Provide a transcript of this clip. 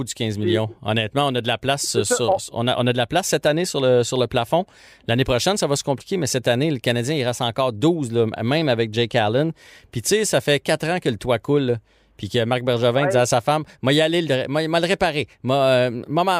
du 15 millions. Honnêtement, on a de la place euh, on a, on a de la place cette année sur le, sur le plafond. L'année prochaine, ça va se compliquer, mais cette année, le Canadien, il reste encore 12, même avec Jake Allen. Puis tu sais, ça fait quatre ans que le toit coule puis que Marc Bergevin disait à sa femme Moi, y aller, le, moi, le réparer. Moi, euh,